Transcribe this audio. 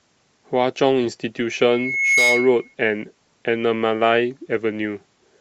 Hwa Chong Institution Shaw Road and Anamalai Avenue